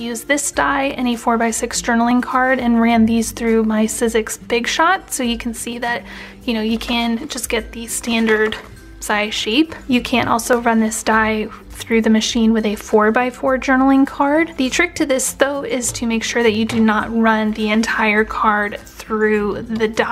used this die and a 4x6 journaling card and ran these through my Sizzix Big Shot. So you can see that, you know, you can just get the standard size shape. You can also run this die through the machine with a 4x4 journaling card. The trick to this though is to make sure that you do not run the entire card through the die.